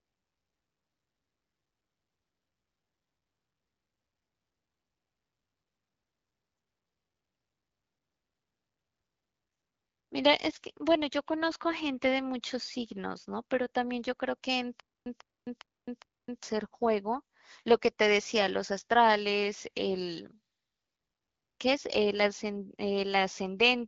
Mira, es que, bueno, yo conozco a gente de muchos signos, ¿no? Pero también yo creo que entra hacer juego lo que te decía, los astrales, el, ¿qué es? El, ascen- el ascendente